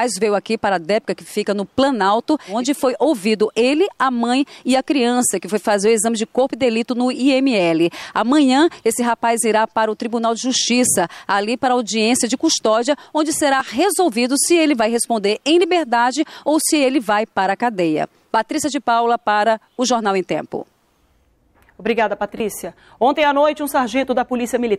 veio aqui para a DEPCA, que fica no Planalto, onde foi ouvido ele, a mãe e a criança, que foi fazer o exame de corpo e delito no IML. Amanhã, esse rapaz irá para o Tribunal de Justiça, ali para a audiência de custódia, onde será resolvido se ele vai responder em liberdade ou se ele vai vai para a cadeia. Patrícia de Paula para o Jornal em Tempo. Obrigada, Patrícia. Ontem à noite, um sargento da Polícia Militar